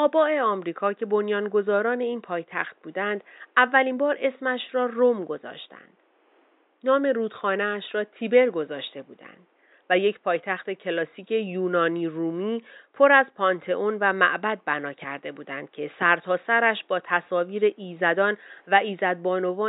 آباء آمریکا که بنیانگذاران این پایتخت بودند اولین بار اسمش را روم گذاشتند نام رودخانه را تیبر گذاشته بودند و یک پایتخت کلاسیک یونانی رومی پر از پانتئون و معبد بنا کرده بودند که سرتاسرش با تصاویر ایزدان و ایزدبانوان